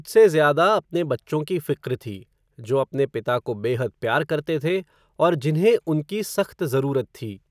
से ज़्यादा, अपने बच्चों की फ़िक्र थी, जो, अपने पिता को बेहद प्यार करते थे, और जिन्हे उनकी, सख्त ज़रूरत थी